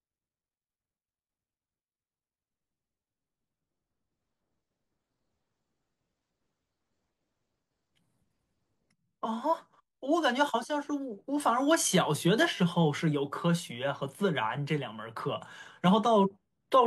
啊。我感觉好像是我，我反正我小学的时候是有科学和自然这两门儿课，然后到到